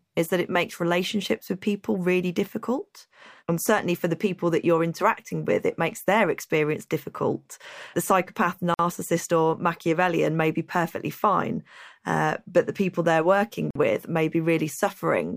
is that it makes relationships with people really difficult. And certainly for the people that you're interacting with, it makes their experience difficult. The psychopath, narcissist, or Machiavellian may be perfectly fine, uh, but the people they're working with may be really suffering.